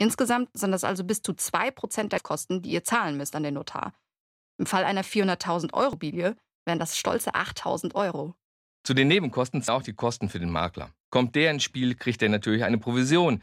Insgesamt sind das also bis zu 2 Prozent der Kaufkosten, die ihr zahlen müsst an den Notar. Im Fall einer 400.000 Euro Immobilie wären das stolze 8.000 Euro. Zu den Nebenkosten auch die Kosten für den Makler. Kommt der ins Spiel, kriegt er natürlich eine Provision.